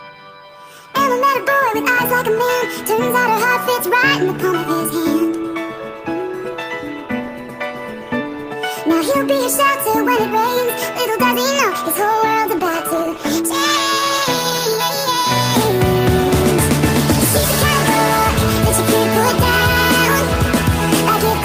like a man Turns out her heart fits right in the palm of his hand Now he'll be her shelter when it rains